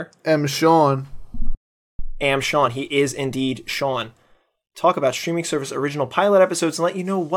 Am Sean. Am Sean. He is indeed Sean. Talk about streaming service original pilot episodes and let you know what